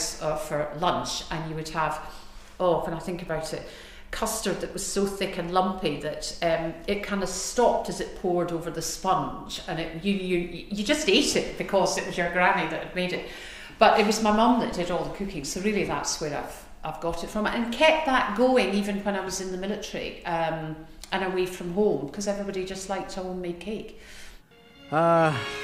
house uh, for lunch and you would have, oh, when I think about it, custard that was so thick and lumpy that um, it kind of stopped as it poured over the sponge, and it you you you just ate it because it was your granny that had made it. But it was my mum that did all the cooking, so really that's where I've I've got it from, and kept that going even when I was in the military um, and away from home because everybody just liked a homemade cake. Ah,